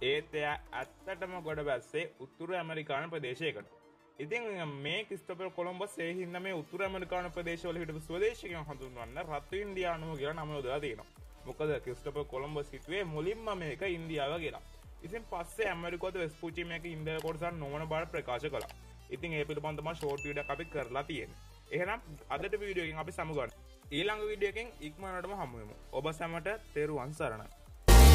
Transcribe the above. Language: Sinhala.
ඒත් එය ඇත්තටම ගොඩ බැස්සේ උත්තුර ඇමරිකාන ප්‍රදේශයකට. ඉතින් මේ ක්‍රිස්ටපර කොළම්බස් ඒහින්ද මේ උතුර ඇමරිකාන ප්‍රදේශවල හිට ස්වදේශකය හඳුන්වන්න රත්ව ඉන්දයානුව කියලා නමයෝදලා තියෙනවා මොකද ක්‍රිස්ටප කොළම්බස් හිතුවේ මුලින්ම මේක ඉන්දියාව කියලා ඉසින් පස්සේ ඇමරිකොද ස්පුචිමයක ඉන්දර කොටසන් නොවන බාට ප්‍රකාශ කළ ඉතින් ඒ පිළ පඳම ෂෝට් ඩ අපි කරලා තියෙන එහෙනම් අදට වීඩියෝගෙන් අපි සමුගන්න ඊළංඟ විඩියකින් ඉක්මනටම හමුවම ඔබ සැමට තෙරුවන් සරණයි